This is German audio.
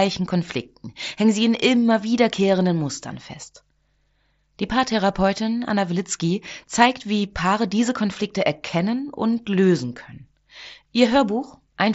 gleichen Konflikten, hängen sie in immer wiederkehrenden Mustern fest. Die Paartherapeutin Anna Wilitzki zeigt, wie Paare diese Konflikte erkennen und lösen können. Ihr Hörbuch